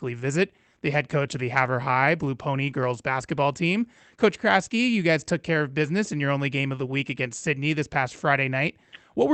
visit the head coach of the Havre High Blue Pony girls basketball team. Coach Kraske, you guys took care of business in your only game of the week against Sidney this past Friday night. What were